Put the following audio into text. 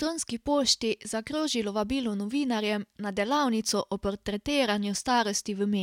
elektronski pošti zakrožilo vabilo novinarjem na delavnico o portretiranju starosti v